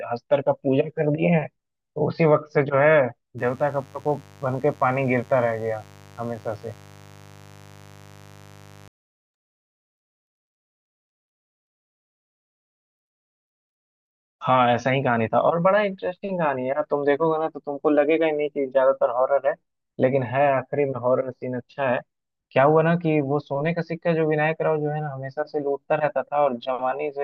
हस्तर का पूजा कर दिए हैं तो उसी वक्त से जो है देवता का प्रकोप बन के पानी गिरता रह गया हमेशा से हाँ ऐसा ही कहानी था और बड़ा इंटरेस्टिंग कहानी है यार तुम देखोगे ना तो तुमको लगेगा ही नहीं कि ज्यादातर हॉरर है लेकिन है आखिरी में हॉरर सीन अच्छा है क्या हुआ ना कि वो सोने का सिक्का जो विनायक राव जो है ना हमेशा से लूटता रहता था और जवानी से